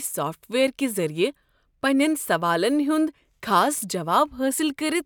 soft ware کہ ذٔریعہٕ پنٛنین سوالن ہنٛد خاص جواب حٲصل کٔرتھ